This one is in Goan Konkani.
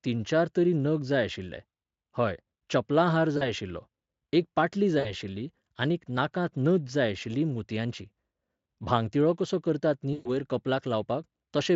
तीनचार तरी नग जाय आशिल्ले. हय, चपलां हार आशिल्लो, एक पाटली जाय आशिल्ली आनीक नाकांत नथ जाय आशिल्ली मोतयांची. भांगतिळो तसो करतात न्ही वयर कपलाक लावपाक, तशें